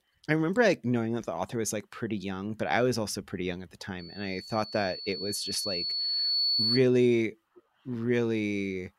i remember like knowing that the author was like pretty young but i was also pretty young at the time and i thought that it was just like really really